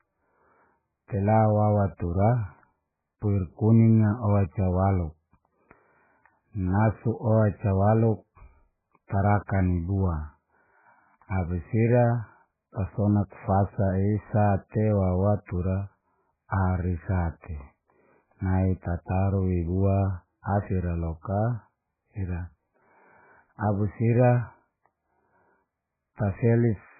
Kela wawa tura puir kuning a oca waluk, nasu oca waluk, karakan i bua abis ira tasonak fasa i sate wawa tura ar i sate nai tataru i bua afira loka ira abus ira tafelis